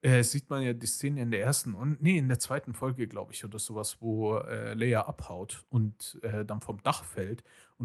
mhm. äh, sieht man ja die Szene in der ersten und, nee, in der zweiten Folge, glaube ich, oder sowas, wo äh, Leia abhaut und äh, dann vom Dach fällt